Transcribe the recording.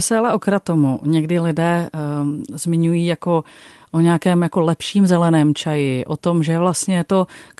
se ale o kratomu někdy lidé um, zmiňují jako o nějakém jako lepším zeleném čaji, o tom, že vlastně je to